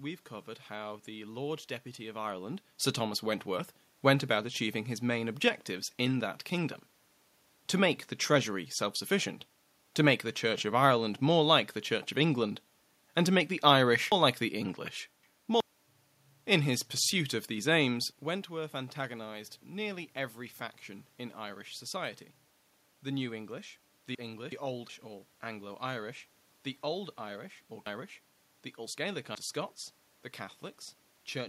we've covered how the Lord Deputy of Ireland, Sir Thomas Wentworth, went about achieving his main objectives in that kingdom to make the Treasury self sufficient, to make the Church of Ireland more like the Church of England, and to make the Irish more like the English. In his pursuit of these aims, Wentworth antagonised nearly every faction in Irish society the New English, the Old English or Anglo Irish, the Old Irish or Gaelic Irish, the Ulster Scots, the Catholics, Church